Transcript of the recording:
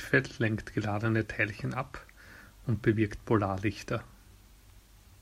Magnetfeld lenkt geladene Teilchen ab und bewirkt Polarlichter.